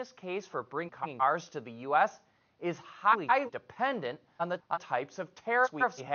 case for bringing cars to the US is highly dependent on the types of tariffs we